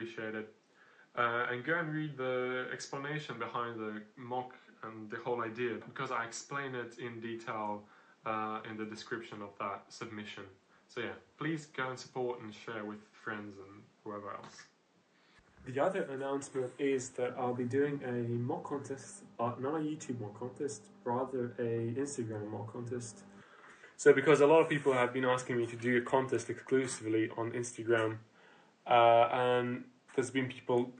appreciate it. Uh, and go and read the explanation behind the MOC and the whole idea because I explain it in detail uh, in the description of that submission. So yeah, please go and support and share with friends and whoever else. The other announcement is that I'll be doing a MOC contest, but uh, not a YouTube MOC contest, rather a Instagram MOC contest. So because a lot of people have been asking me to do a contest exclusively on Instagram, uh, and there's been people